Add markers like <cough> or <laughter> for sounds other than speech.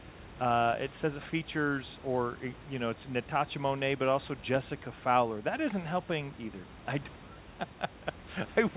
uh, it says it features, or you know, it's Natacha Monay, but also Jessica Fowler. That isn't helping either. <laughs> I don't. <laughs> I